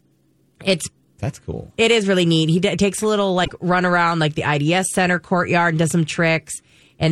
it's that's cool. It is really neat. He d- takes a little like run around like the IDS Center courtyard and does some tricks, and